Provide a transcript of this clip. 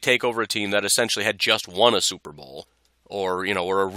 take over a team that essentially had just won a Super Bowl or you know we're a